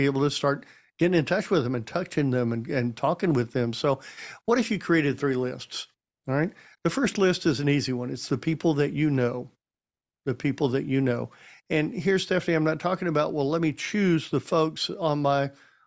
able to start getting in touch with them and touching them and, and talking with them. So, what if you created three lists? All right. The first list is an easy one it's the people that you know. The people that you know. And here, Stephanie, I'm not talking about, well, let me choose the folks on my,